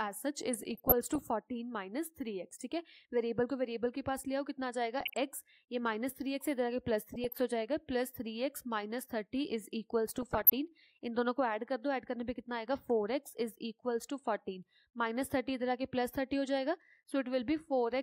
as such is equals to fourteen minus three x ठीक है variable को variable के पास ले आओ कितना जाएगा एक्स ये माइनस थ्री एक्स इधर आगे प्लस थ्री एक्स हो जाएगा plus three x minus thirty is equals to fourteen इन दोनों को ऐड कर दो ऐड करने पर कितना आएगा four x is equals to fourteen minus thirty इधर आगे प्लस थर्टी हो जाएगा so it will be four